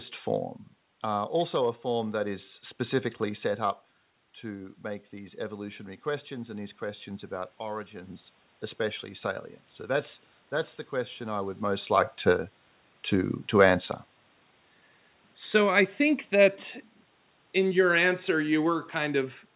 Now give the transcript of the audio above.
form. Uh, also, a form that is specifically set up to make these evolutionary questions and these questions about origins especially salient. So that's that's the question I would most like to to to answer. So I think that in your answer, you were kind of